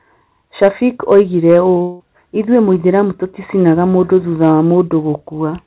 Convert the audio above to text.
Shafeek oigire ũũ: "Ithuĩ Mũithĩramu tũtiacinaga mũndũ thutha wa mũndũ gũkua.